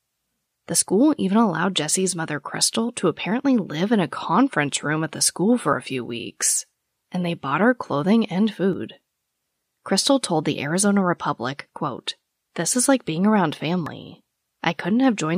The school even allowed Jesse's mother, Crystal, to apparently live in a conference room at the school for a few weeks, and they bought her clothing and food. Crystal told the Arizona Republic, quote, This is like being around family. I couldn't have joined